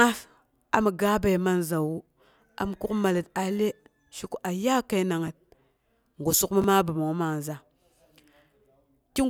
ami gaabəi man zawu, am kuk mallət a lye, ko aya kəinangnga gwa suk mi ma bəomong man za. Kigu